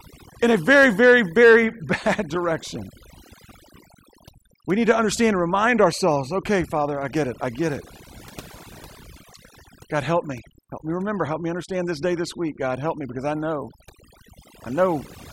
in a very, very, very bad direction. We need to understand and remind ourselves okay, Father, I get it. I get it. God, help me. Help me remember. Help me understand this day, this week. God, help me because I know. I know